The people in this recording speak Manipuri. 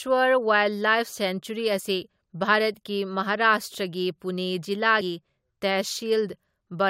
ꯋꯥꯏꯜꯗꯂꯥꯏꯐ ꯁꯦꯡꯆ꯭ꯋꯦꯔꯤ ꯑꯁꯤ ꯚꯥꯔꯠꯀꯤ ꯃꯍꯥꯔꯥꯁꯇ꯭ꯔꯒꯤ ꯄꯨꯅꯦ ꯖꯤꯂꯥꯒꯤ ꯇꯦꯍꯁꯤꯜ